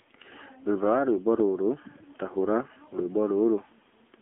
Thutha wa rwĩmbo rũrũ, ta hũra rwĩmbo rũrũ